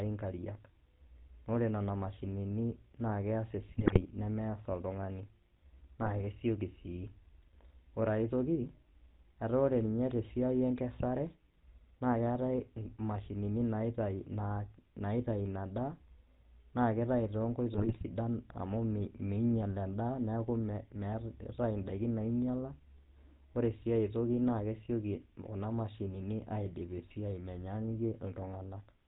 inkariak. Ore nena mashinini naakeas esiai nemeas oltung'ani, naakesioki sii. Ore ai toki, etaa ore ninye tesiai enkesare naakeetai imashinini naitai, naa naitai ina daa naakeitai tonkoitoi sidan amu meinyal endaa neaku meetai indaiki naainyala. Ore sii ai toki naakesioki kuna mashinini aidip esiai menyaanyukie iltung'anak.